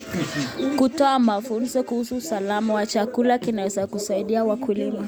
Kutoa mafunzo kuhusu usalama wa chakula kunaweza kusaidia wakulima.